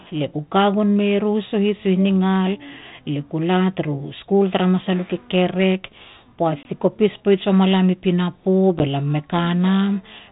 Lia ku ka gon mei ru suhis u hiningal, lia ku la turu skul tara masal u kekerek. Poaj ti kopis poij ua ma lam i pinapo, be lam me ka nam,